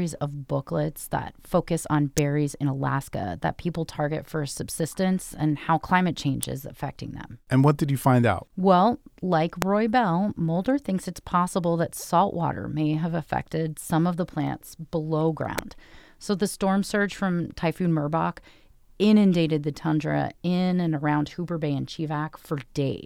of booklets that focus on berries in Alaska that people target for subsistence and how climate change is affecting them. And what did you find out? Well, like Roy Bell, Mulder thinks it's possible that salt water may have affected some of the plants below ground. So the storm surge from Typhoon Merbok inundated the tundra in and around Hooper Bay and Chevak for days.